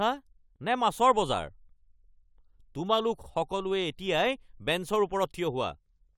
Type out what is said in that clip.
নে মাছৰ বজাৰ? তোমালোক সকলোৱে এতিয়াই বেঞ্চৰ ওপৰত থিয় হোৱা!